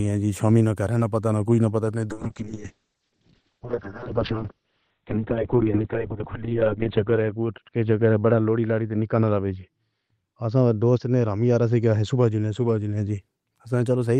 ہوئی ہے۔ جی شامی نہ کرے نہ پتہ نہ کچھ نہ پتہ۔ اتنا دور کنارے پورا گھر والے پریشان کنیکا ہی خود۔ کنیکا ہی خود کھلی آ گئے۔ چکر ہے کچھ کے چکر ہے بڑا لوہڑی لاڑی تو نکلنا ابھی۔ آسان دوست نے رام یار سے کہے صبح جُولے صبح جُولے جی آں چالوں صحیح